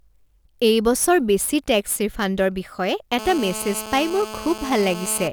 এই বছৰ বেছি টেক্স ৰিফাণ্ডৰ বিষয়ে এটা মেছেজ পাই মোৰ খুব ভাল লাগিছে।